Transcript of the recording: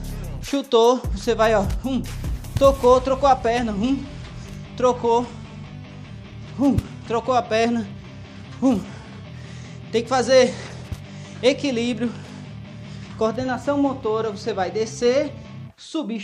Chutou, você vai, ó. Um, tocou, trocou a perna. Um, trocou, um, trocou a perna, um, tem que fazer equilíbrio, coordenação motora, você vai descer, subir